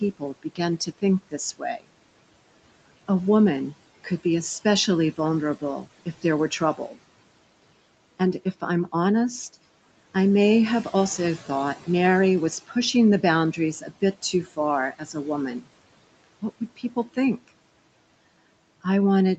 people began to think this way? A woman could be especially vulnerable if there were trouble. And if I'm honest, I may have also thought Mary was pushing the boundaries a bit too far as a woman. What would people think? I wanted